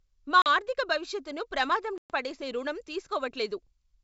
మా ఆర్థిక భవిష్యత్తును ప్రమాదంలో పడేసే రుణం తీసుకోవట్లేదు!